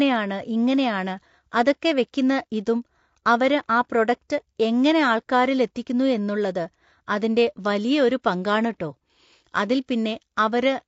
അങ്ങനെയാണ് ഇങ്ങനെയാണ് അതൊക്കെ വെക്കുന്ന ഇതും അവര് ആ പ്രോഡക്റ്റ് എങ്ങനെ ആൾക്കാരിൽ എത്തിക്കുന്നു എന്നുള്ളത് അതിൻ്റെ വലിയ ഒരു പങ്കാണ് ട്ടോ അതിൽ പിന്നെ അവര്